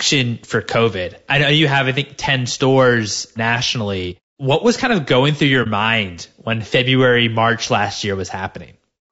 for covid i know you have i think 10 stores nationally what was kind of going through your mind when february march last year was happening